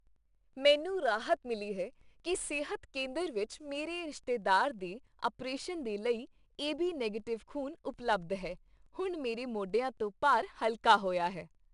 ਮੈਨੂੰ ਰਾਹਤ ਮਿਲੀ ਹੈ ਕਿ ਸਿਹਤ ਕੇਂਦਰ ਵਿੱਚ ਮੇਰੇ ਰਿਸ਼ਤੇਦਾਰ ਦੇ ਅਪਰੇਸ਼ਨ ਲਈ ਏਬੀ ਨੈਗੇਟਿਵ ਖ਼ੂਨ ਉਪਲਬਧ ਹੈ। ਹੁਣ ਮੇਰੇ ਮੋਢਿਆਂ ਤੋਂ ਭਾਰ ਹਲਕਾ ਹੋਇਆ ਹੈ।